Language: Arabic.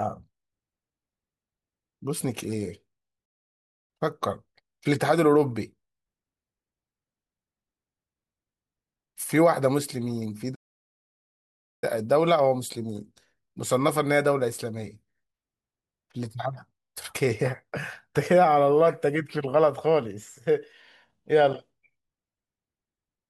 بوسنيك إيه فكر في الاتحاد الأوروبي في واحدة مسلمين في د- دولة هو مسلمين مصنفة إن هي دولة إسلامية في الاتحاد تركيا انت كده على الله انت جيت في الغلط خالص يلا